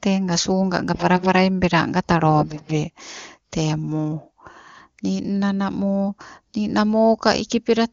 tee nga lolobepe te moo. Ninna na moo, nii ninang moo ka ikipela